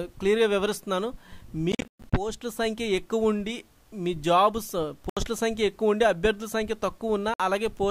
క్లియర్గా వివరిస్తున్నాను మీకు పోస్టుల సంఖ్య ఎక్కువ ఉండి మీ జాబ్స్ పోస్టుల సంఖ్య ఎక్కువ ఉండి అభ్యర్థుల సంఖ్య తక్కువ ఉన్నా అలాగే